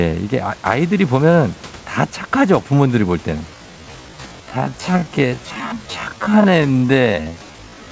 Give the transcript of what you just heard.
예, 이게 아, 아이들이 보면 다 착하죠. 부모들이 볼 때는. 다 착해. 참 착한 애인데.